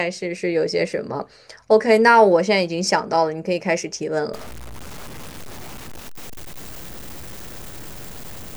是是有些什么。OK，那我现在已经想到了，你可以开始提问了。